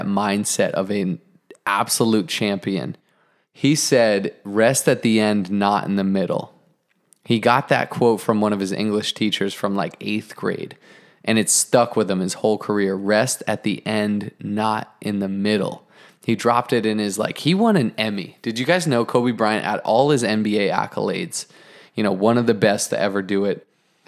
mindset of an absolute champion. He said, rest at the end, not in the middle. He got that quote from one of his English teachers from like eighth grade, and it stuck with him his whole career rest at the end, not in the middle. He dropped it in his like, he won an Emmy. Did you guys know Kobe Bryant at all his NBA accolades? You know, one of the best to ever do it